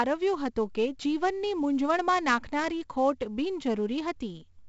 તારવ્યું હતું, કે જીવનની મૂંઝવણમાં નાખનારી ખોટ બિનજરૂરી હતી.